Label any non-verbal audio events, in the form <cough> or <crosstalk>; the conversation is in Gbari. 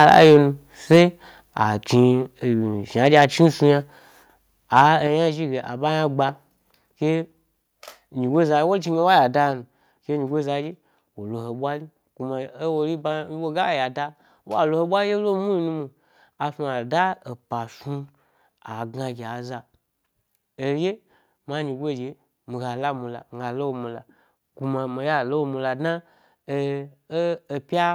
kalla yo nu se, a chni nu, shna ɗye a chni snu yne a e yna zhige a ɓa’ yna gba ke <hesitation> nyigoza wu chni gna wa yadda hna nu, ke nyigo za ɗye wo lo he bwarikama e wori ba hna, woga yadda wa lo he ɓwari lo muhni numwo a snu ada epa snu, agna gi aza. eɗye-ma nyigo dye nu ga la mula, migala wo mula kuma mi ye a la wo mula dna e, ẻ ẻ pya.